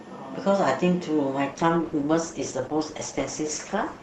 because I think through my time Merz is the most expensive car